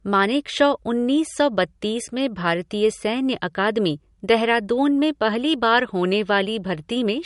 मानेकशॉ उन्नीस सौ बत्तीस में भारतीय सैन्य अकादमी, देहरादून में पहली बार होने वाली भरती में